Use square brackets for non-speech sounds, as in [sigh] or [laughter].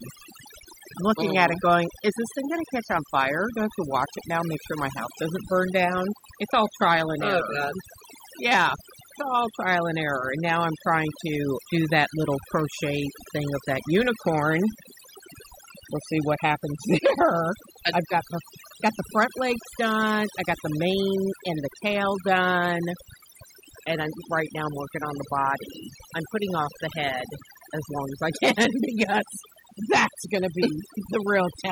I'm looking mm. at it mm-hmm. going, is this thing going to catch on fire? Do I have to watch it now, make sure my house doesn't burn down? It's all trial and oh, error. God. Yeah, it's all trial and error. And now I'm trying to do that little crochet thing of that unicorn. We'll see what happens [laughs] there. I've got the got the front legs done. I got the mane and the tail done. And I'm, right now I'm working on the body. I'm putting off the head as long as I [laughs] can because that's going to be the real test